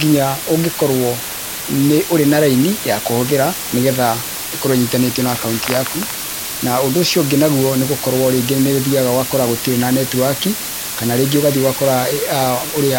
nginya ũngĩkorwo nĩ ũrĩ na raini ya kũhũthĩra, nĩ getha ĩkorwo ĩnyitithanĩtio na akaũnti yaku na ũndũ ũcio ũngĩ naguo, nĩ gũkorwo rĩngĩ nĩ ũthiaga ũgakora rĩngĩ gũtirĩ na network kana rĩngĩ ũgathiĩ ũgakora ũrĩa